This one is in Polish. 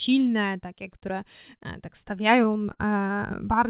silne, takie, które e, tak stawiają bardzo